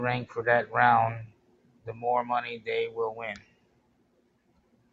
rank for that round the more money they will win.